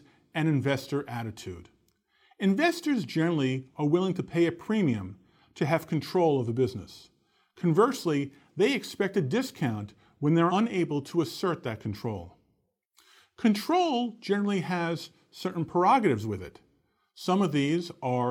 an investor attitude. Investors generally are willing to pay a premium to have control of a business. Conversely, they expect a discount when they're unable to assert that control. Control generally has certain prerogatives with it. Some of these are